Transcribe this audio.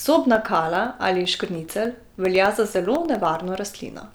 Sobna kala ali škrnicelj velja za zelo nevarno rastlino.